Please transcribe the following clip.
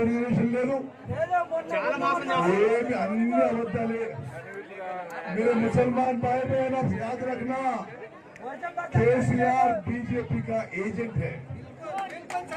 reservation లేదు ఏమి అన్ని అబద్ధాలే మీరు ముసల్మాన్ భాయ్ యాద్ केसीआर बीजेपी का एजेंट है